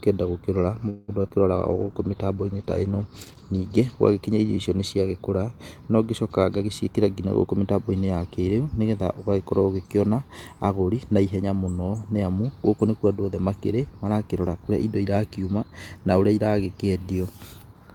ngũkĩenda gũkĩrora, mũndũ akĩroraga ogũkũ mĩtambo-inĩ ta ĩno. Ningĩ, gwagĩkinya irio icio nĩciagĩkũra, nongĩcokaga ngagĩciĩkĩra nginya gũkũ mĩtambo-inĩ ya kĩrĩu nĩgetha ũgagĩkorwo ũgĩkĩona agũri naihenya mũno, nĩamu gũkũ nĩkuo andũ othe makĩrĩ, marakĩrora kũrĩa indo irakiuma, na ũrĩa iragĩkĩendio.